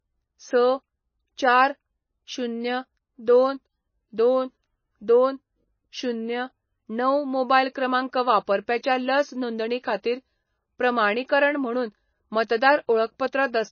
स, चार, शुन्य, दोन, दोन, दोन, शुन्य, णव मोबायल क्रमांक वापरप्याच्या लस नोंदणी खातीर प्रमाणीकरण म्हुणून मतदार ओळखपत्र